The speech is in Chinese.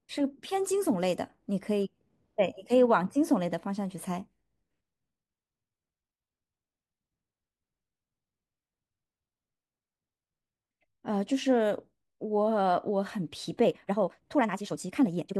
是偏惊悚类的，你可以，对，你可以往惊悚类的方向去猜。呃，就是我我很疲惫，然后突然拿起手机看了一眼，就给我